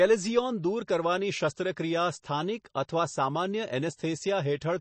chalazion દૂર કરવાની શસ્ત્રક્રિયા સ્થાનિક અથવા સામાન્ય એનેસ્થેસિયા હેઠળ